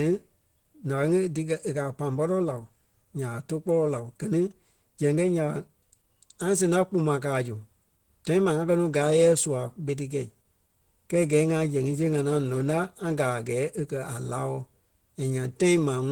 ni ǹao ŋí dikɛ e kɛ̀ a palm butter láo nya ɓa tou kpɔ́lɔ láo. Gɛ ni zɛŋ kɛi nya ɓa, ŋa sɛŋ ta gbuma káa zu. Tãi ma ŋá kɛ́ nɔ gaa yɛ sua ɓé ti kɛi. Kɛɛ gɛɛ ŋí zɛŋ ŋí siɣe ŋá ŋaŋ ǹɔ ńa, ŋa gaa a gɛɛ e kɛ̀ a láo. And nyaŋ tãi maa ŋuŋ